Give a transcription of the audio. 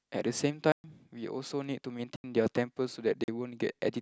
at the same time we also need to maintain their temper so that they won't get